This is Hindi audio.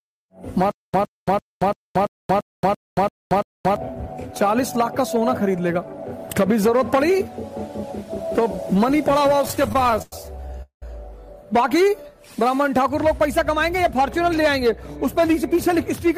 मारवाड़ी चालीस लाख का सोना खरीद लेगा कभी जरूरत पड़ी तो मनी पड़ा हुआ उसके पास बाकी ब्राह्मण ठाकुर लोग पैसा कमाएंगे या फॉर्चुनर ले आएंगे उस पर नीचे पीछे स्टिकर